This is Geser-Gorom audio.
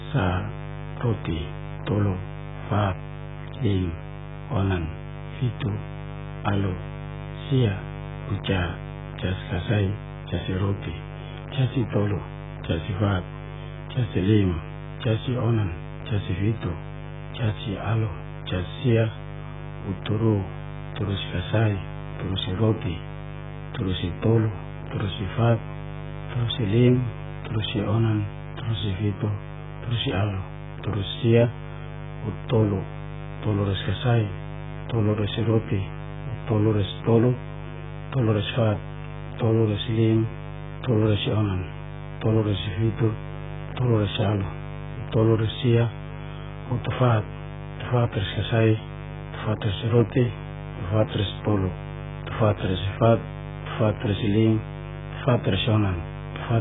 sa, roti, tolu, fat, lim, onan, fitu, alu, sia, uca, uca si kasai, uca si roti, uca si tolu, uca si fat, uca si lim, uca si onan, uca si fitu, uca si alu, uca si sia, uturu. Uturu si kasai, uturu si roti, uturu si tolu, uturu si fat, uturu si lim, uturu si onan, uturu si fitu, uturu si alu, uturu si sia, utolu. Utolu resi kasai, utolu resi roti, utolu resi tolu, utolu resi fat, utolu resi lim, utolu resi onan, utolu resi fitu, utolu resi alu, utolu resi sia. utufat. Utufat resi kasai, utufat resi roti, utufat resi tolu, utufat resi fat, utufat resi lim, utufat resi onan, utufat